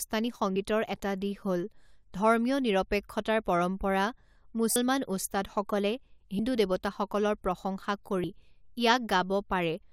হিন্দুস্তানী সংগীতৰ এটা দিশ হ'ল ধৰ্মীয় নিৰপেক্ষতাৰ পৰম্পৰা মুছলমান উস্তাদসকলে হিন্দু দেৱতাসকলৰ প্ৰশংসা কৰি ইয়াক গাব পাৰে